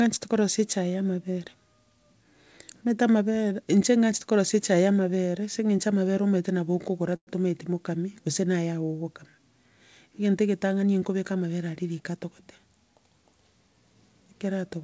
ng'anchete korosia echaye ya amabere omanyete amabere, inche ng'anchete korosia echaye ya amabere ase eng'encho amabere omanyete nabo okogora tomanyet mokamia, gose na ayago ogokama. Egento egetang'ani nkobeka amabere aria riko atogote. Ekero